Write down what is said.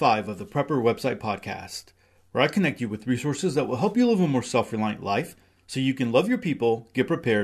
of the Prepper Website Podcast, where I connect you with resources that will help you live a more self reliant life so you can love your people, get prepared,